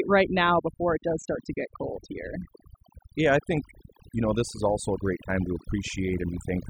right now before it does start to get cold here? Yeah, I think, you know, this is also a great time to appreciate and be thankful